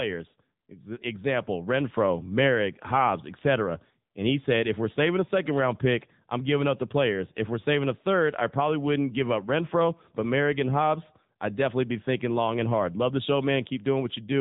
players? Example Renfrow, Moehrig, Hobbs, etc. And he said, if we're saving a second round pick, I'm giving up the players. If we're saving a third, I probably wouldn't give up Renfrow, but Moehrig and Hobbs, I'd definitely be thinking long and hard. Love the show, man. Keep doing what you do.